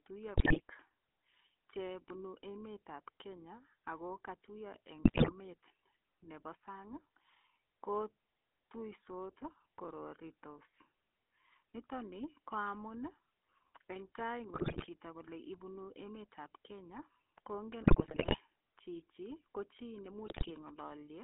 ngotuyo biik chebunu emet ab Kenya Ako katuyo eng emet nebo sang kotutos kororitos nitoni ko amun eng tai ngonai chito kole ibunuu emet ab Kenya kongen kole chichi ko chii much kengololye